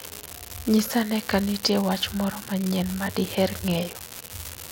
Nyisa ane ka nitie wach moro manyien ma diher ng'eyo.